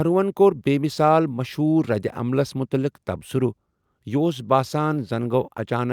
ہن کوٚر بے مثال مَشہوٗر ردِعملس متعلق تبصُرٕ، 'یہٕ اوس باسان زَن گوٚو اچانک